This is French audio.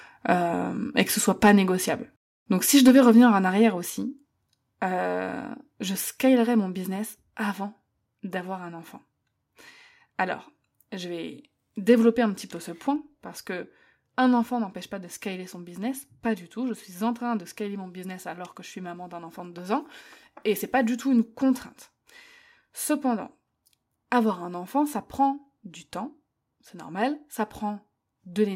Euh, et que ce soit pas négociable. Donc si je devais revenir en arrière aussi, euh, je scalerais mon business avant d'avoir un enfant. Alors, je vais développer un petit peu ce point parce que un enfant n'empêche pas de scaler son business, pas du tout. Je suis en train de scaler mon business alors que je suis maman d'un enfant de deux ans et c'est pas du tout une contrainte. Cependant, avoir un enfant, ça prend du temps, c'est normal, ça prend de